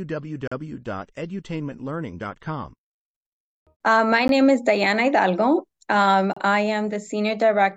www.edutainmentlearning.com. Uh, my name is Daiana Hidalgo. Um, I am the Senior Director